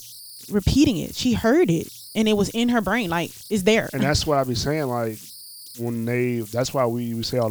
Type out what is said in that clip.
repeating it. She heard it and it was in her brain like it's there. And that's what I be saying like when they that's why we, we say all